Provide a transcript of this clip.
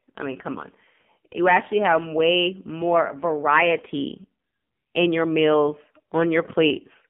I mean, come on. You actually have way more variety in your meals, on your plates.